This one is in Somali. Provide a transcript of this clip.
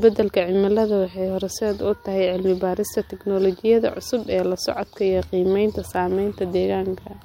Isbeddelka cimiladu waxay horseed u tahay cilmi baarista tignoolajiyada cusub ee la socodka iyo qiimeynta saameynta deegaanka.